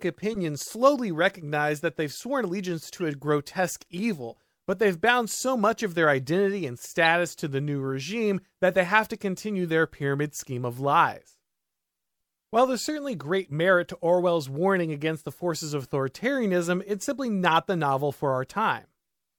opinion slowly recognize that they've sworn allegiance to a grotesque evil but they've bound so much of their identity and status to the new regime that they have to continue their pyramid scheme of lies. While there's certainly great merit to Orwell's warning against the forces of authoritarianism, it's simply not the novel for our time.